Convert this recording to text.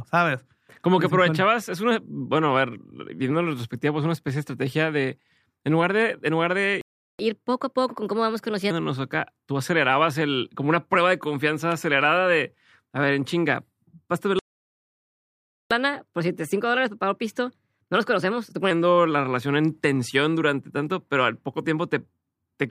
¿sabes? Como que aprovechabas, es una, bueno, a ver, viendo la retrospectiva, pues, una especie de estrategia de, en lugar de, en lugar de ir poco a poco con cómo vamos conociéndonos acá, tú acelerabas el, como una prueba de confianza acelerada de, a ver, en chinga, de lana, por si te 5 dólares, pago pisto, no nos conocemos, estoy poniendo la relación en tensión durante tanto, pero al poco tiempo te, te